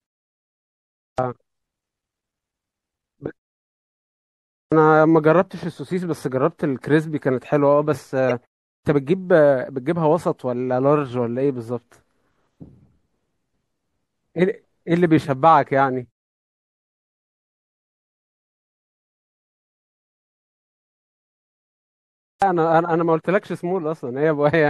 اه انا ما جربتش السوسيس بس جربت الكريسبي كانت حلوه اه بس آه، انت بتجيب آه، بتجيبها وسط ولا لارج ولا ايه بالظبط ايه ال- إيه اللي بيشبعك يعني لا انا انا انا ما قلتلكش سمول اصلا هي هي